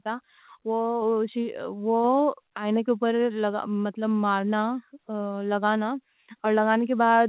رہتا وہ آئینہ کے اوپر مطلب مارنا لگانا اور لگانے کے بعد